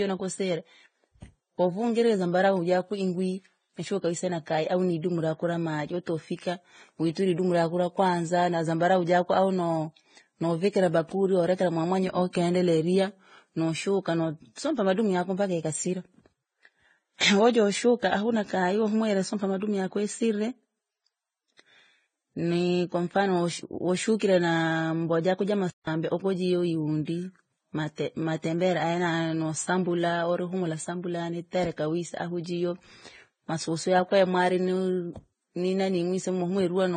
nakusiri, wavungire zambarau jaku ingwi, nishaka wishe nakayi, ahu nidumu raku ramaji, wotofika, witwire idumu raku rakwanza na zambarawu jaku no- novikira bakula norekera mwamwanyu okendelea riya, noshuka sompa madumu yaku mpaka yakasira. wojoshuka ahu nakayi wahumwire sompa madumu yaku yasirire, nii kwamfano wash washukire nambowa jaku jamasambi oko jiyo iwundi, mate matembere aya nosambula, urihumula sambula, nitereka wise ahu jiyo, masusu yaku yamwari ni- ninaniii mwise mwahumwire ruwa